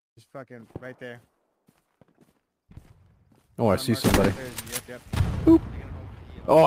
Just fucking right there. Oh, I see somebody. Yep, yep. Boop. Oh,